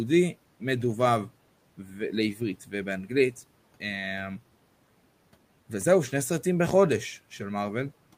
מדובב לעברית ובאנגלית. וזהו, שני סרטים בחודש של מארוול.